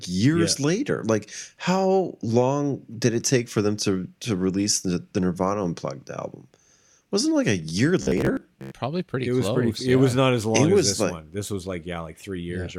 years later. Like, how long did it take for them to to release the, the Nirvana Unplugged album? Wasn't it like a year later? probably pretty. It close, was pretty. Yeah. It was not as long it as this like, one. This was like yeah, like three years yeah.